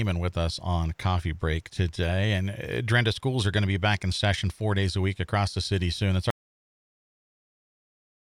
Niemann with us on Coffee Break today. And uh, Drenda, schools are going to be back in session four days a week across the city soon. It's